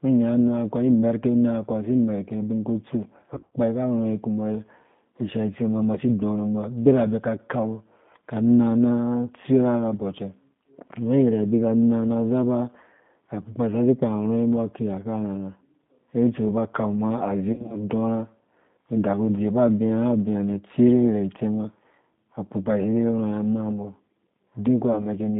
ungo inya amanga kɔ ai imɛrh ke amanga kɔɔ si imɛrhke ubi ukutsi akpukpai ka aɛhikumbɔ ishaaitem umbɔ si idɔ rhimbɔ birhɛ ka kau, ka na na atsire rakɔ cɛ ama irhɛɛ bika na na azaba, akpukpai sasi ikpan arhɔimbɔ aki ha karharha ngge itsu ungo uba ukau umaa azei ungo udɔrha mu udaku udziba abi na abia nɛ atsire irhɛɛ itsem, akpukpai side arhɔi amaa mbɔ, udikpu ha umɛn iki ni